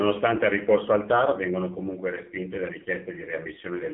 Nonostante il ricorso al Tar vengono comunque respinte le richieste di riammissione del